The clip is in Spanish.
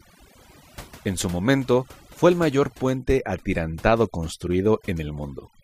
En su momento fue el mayor puente atirantado construido en el mundo.